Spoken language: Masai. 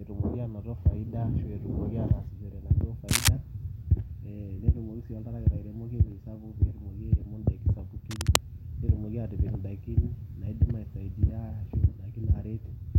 etumoki aanoto faida ashu etumoki aatasishore enaduo faida, ee netumoki sii oltarakita airemoki ewuei sapuk pee etumoki airemo sapukin, netumoki aatipik ndaikin naidim aisaidia ashu ndaikin naaret